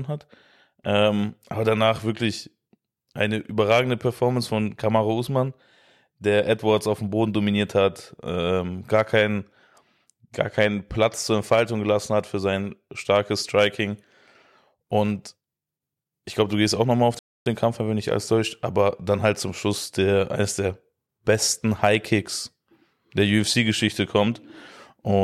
hat. Ähm, aber danach wirklich eine überragende Performance von Kamaro Usman, der Edwards auf dem Boden dominiert hat, ähm, gar keinen gar keinen Platz zur Entfaltung gelassen hat für sein starkes Striking. Und ich glaube, du gehst auch nochmal auf den Kampf, wenn ich alles täuscht, aber dann halt zum Schluss der eines der besten High Kicks der UFC-Geschichte kommt